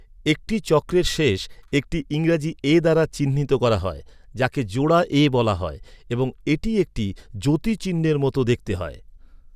একটি চক্রের শেষ একটি ইংরেজি এ দ্বারা চিহ্নিত করা হয়, যাকে জোড়া এ বলা হয় এবং এটি একটি যতিচিহ্নের মতো দেখতে হয়।